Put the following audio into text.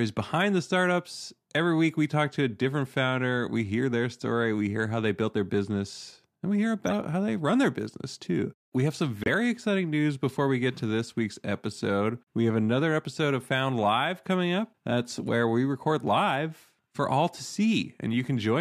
behind the startups. Every week, we talk to a different founder. We hear their story, we hear how they built their business, and we hear about how they run their business too. We have some very exciting news before we get to this week's episode. We have another episode of Found Live coming up. That's where we record live for all to see. And you can join